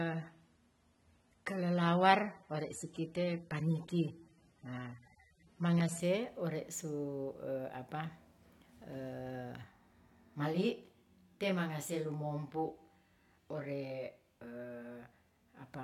kelelawar ore' si kite paniki. mangase ore' su mali' te mangase lomompu' ore'